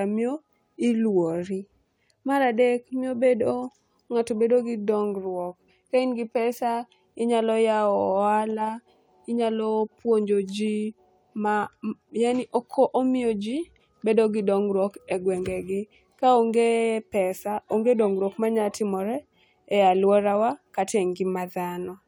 miyo iluori. Mar adek miyo ng'ato bedo gi dongruok. Ka in gi pesa inyalo yawo ohala, inyalo puonjo jii ma yaani oko omiyo jii bedo gi dongruok e gwenge gi. Kaonge pesa onge dongruok manya timore e luorawa kate ngima dhano.